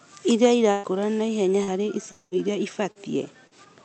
ĩrĩa ĩrakũra naihenya harĩ icigo irĩa cibatie